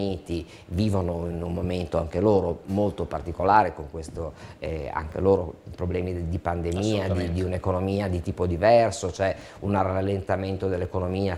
Uniti vivono in un momento anche loro molto particolare, con questo, eh, anche loro problemi di, di pandemia, di, di un'economia di tipo diverso, c'è cioè un rallentamento dell'economia